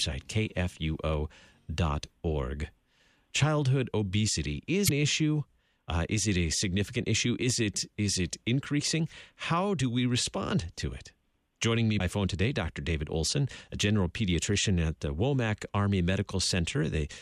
website, kfuo.org. Childhood obesity is issue? Uh, is it a significant issue? Is it is it increasing? How do we respond to it? Joining me by phone today, Dr. David Olson, a general pediatrician at the Womack Army Medical Center, they